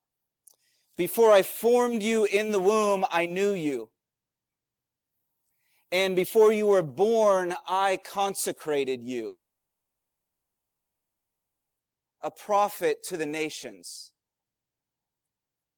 Before I formed you in the womb, I knew you. And before you were born, I consecrated you. a prophet to the nations.